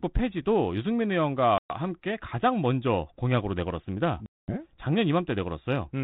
폐지도 유승민 의원과 함께 가장 먼저 공약으로 내걸었습니다. 작년 이맘때 내걸었어요.